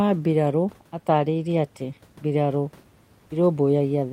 wa mbirarũ atarĩirie atĩ mbĩratũ ĩrũmbũyagia